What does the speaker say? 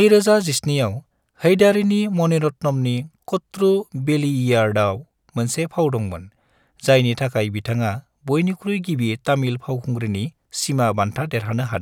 2017 आव हैदारीनि मणिरत्नमनि कटरू वेलियिडाईआव मोनसे फाव दंमोन, जायनि थाखाय बिथाङा बयनिख्रुइ गिबि तामिल फावखुंग्रिनि सीमा बान्था देरहानो